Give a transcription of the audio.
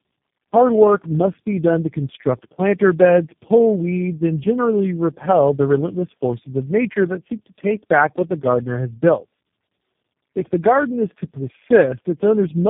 Hard work must be done to construct planter beds, pull weeds, and generally repel the relentless forces of nature that seek to take back what the gardener has built. If the garden is to persist, its owners